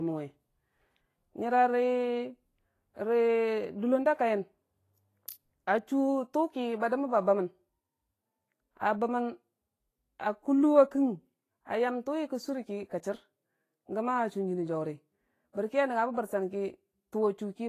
bəmmənwe, nyara rə, rə dəllon da kaiyən achir tuaki ba dəmmən ba bəmmən, a bəmmən a kulu a kəng, a yam tuuwi kə sur ki ka chir, gəma a chʊ jiini jauri, bɨrki a nəngnga bə bɨrsan ki, tuu a chuki